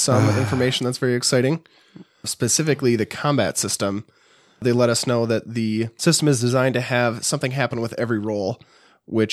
some information that's very exciting. Specifically, the combat system. They let us know that the system is designed to have something happen with every roll which